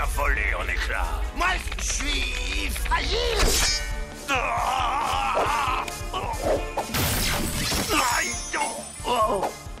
à voler en éclats. Moi, je suis fragile. Oh.